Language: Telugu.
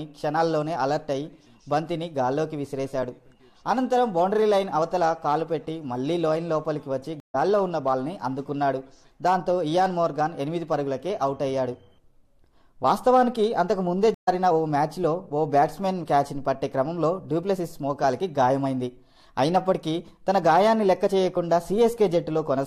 క్షణాల్లోనే అలర్ట్ అయి బంతిని గాల్లోకి విసిరేశాడు అనంతరం బౌండరీ లైన్ అవతల కాలు పెట్టి మళ్ళీ లోయన్ లోపలికి వచ్చి గాల్లో ఉన్న బాల్ని అందుకున్నాడు దాంతో ఇయాన్ మోర్గాన్ ఎనిమిది పరుగులకే అవుట్ అయ్యాడు వాస్తవానికి అంతకు ముందే జారిన ఓ మ్యాచ్లో ఓ బ్యాట్స్మెన్ క్యాచ్ని పట్టే క్రమంలో డూప్లెసిస్ మోకాలికి గాయమైంది అయినప్పటికీ తన గాయాన్ని లెక్క చేయకుండా సిఎస్కే జట్టులో